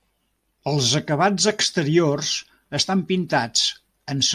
Els acabats exteriors estan pintats en